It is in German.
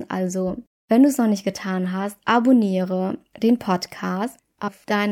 also wenn du es noch nicht getan hast, abonniere den Podcast auf